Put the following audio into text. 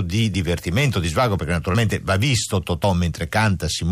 di divertimento, di svago, perché naturalmente va visto Totò mentre canta, si